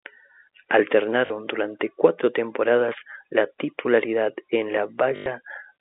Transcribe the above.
Alternaron durante cuatro temporadas la titularidad en la valla